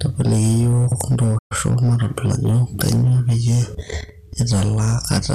tapaliki iyiook ntosho matodol ajo kainyoo peyie italaa kat